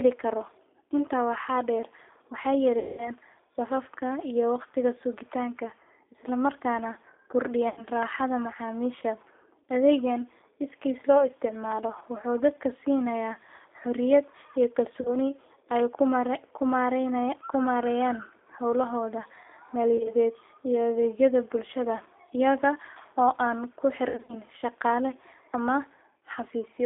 heli karo. Intaa waxaa dheer, waxay yareeyaan safafka iyo waqtiga sugitaanka, isla markaana kordhiyaan raaxada macaamiisha. Adeeggan iskiis loo isticmaalo wuxuu dadka siinayaa xorriyad iyo kalsooni ay ku maareeyaan howlahooda maaliyadeed iyo adeegyada bulshada iyaga oo aan ku xirnayn shaqaale ama xafiisyo.